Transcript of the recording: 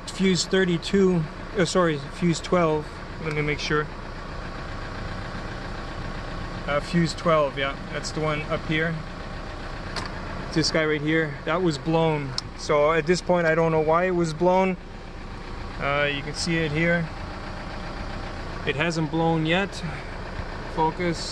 fuse 32, oh, sorry, fuse 12. Let me make sure. Uh, fuse 12, yeah, that's the one up here. This guy right here, that was blown. So at this point, I don't know why it was blown. Uh, you can see it here. It hasn't blown yet. Focus.